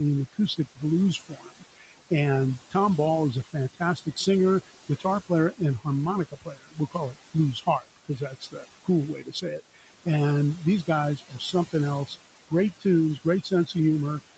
in the acoustic blues forum. And Tom Ball is a fantastic singer, guitar player, and harmonica player. We'll call it blues harp because that's the cool way to say it. And these guys are something else. Great tunes, great sense of humor,